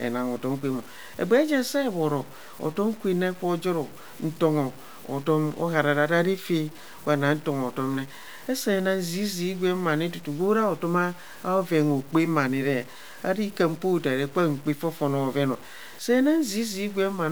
enang hotom kwen o egebee je see bhoro hotom kwen ne, kwo joro ntongho hotom aharara ara refe gwa na tongho, esee nang zizii gwen ma ni tutu gwo ra hotom abhoven okpam na ni, arika mpoo taa re ka kpaa fofone oven o, see na zizii gwem ma